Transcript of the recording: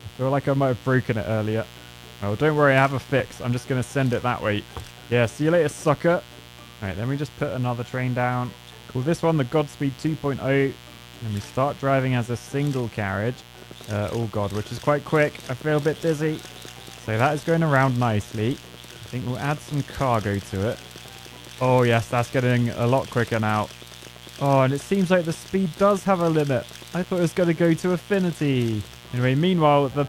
I feel like I might have broken it earlier. Oh, don't worry, I have a fix. I'm just going to send it that way. Yeah, see you later, sucker. All right, then we just put another train down. Call this one the Godspeed 2.0. Then we start driving as a single carriage. Uh, oh god, which is quite quick. I feel a bit dizzy. So that is going around nicely think we'll add some cargo to it. Oh, yes, that's getting a lot quicker now. Oh, and it seems like the speed does have a limit. I thought it was going to go to affinity. Anyway, meanwhile, the